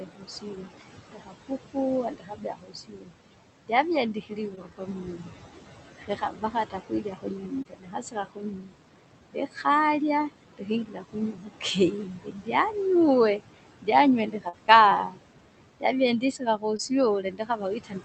kusyunge, ndikapukue ndikabea kusyunge kusyunge. Ndiabea ndikilikwa pamunyu heha vakata kuilya kunyumba ndiahasea kunyumba, ndikalya ndikingira kunyu ukvukimbi ndianyue, ndianyue ndikaka, ndianyue ndisika kusyule ndikava vita ndisikulu